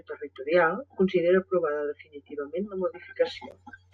Territorial considera aprovada definitivament la modificació.